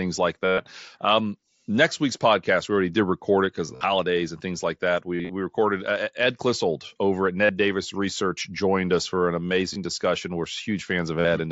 things like that. Um, next week's podcast we already did record it because of the holidays and things like that we we recorded uh, uh, ed clissold over at ned davis research joined us for an amazing discussion we're huge fans of ed and